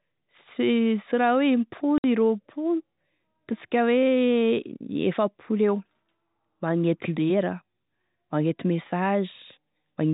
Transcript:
sy sy raha hoe impolo i-roapolo ataosika hoe efa-polo eo, magnety lera, magnety message,